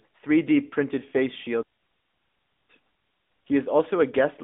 3D printed face shields He is also a guest